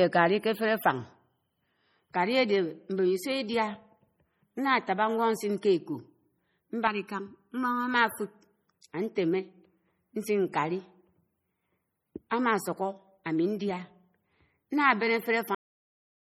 ñkali ké ãfele āfàṉg, ñkalī āde, m̃bem̃iso̱ ẽdia, ña tãbã nwo̱n ñsin kẽ eko̱, m̃baḻa ikãn, mmo̱n ãmãfũd ãtem̄e, ñsin nkalí, ãmas̄uko̱ ami ndia̱ nna ben afele afang